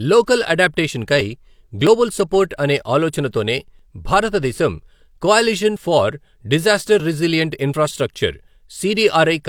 local adaptation కై global support అనే ఆలోచన తోనే భారతదేశం coalition for disaster resilient infrastructure CDRI